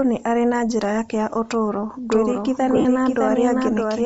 arĩ na njĩra yake ya ũtũũro, gwĩringithania na andũ arĩa angĩ nĩkĩ?